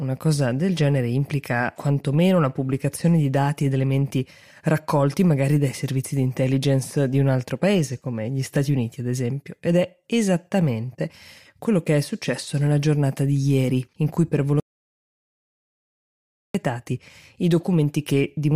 una cosa del genere implica quantomeno la pubblicazione di dati ed elementi raccolti magari dai servizi di intelligence di un altro paese, come gli Stati Uniti ad esempio, ed è esattamente quello che è successo nella giornata di ieri, in cui per volontà desecretati i documenti che